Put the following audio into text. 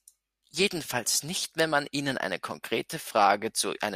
Jedenfalls nicht, wenn man ihnen eine konkrete Frage zu einem